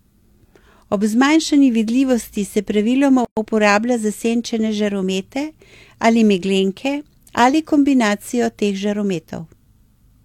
Ob zmanjšani vidljivosti se praviloma uporablja zasenčene žaromete ali meglenke ali kombinacijo teh žarometov.